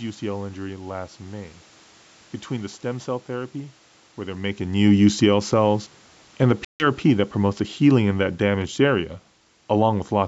UCL injury last May. Between the stem cell therapy, where they're making new UCL cells, and the PRP that promotes the healing in that damaged area, along with lots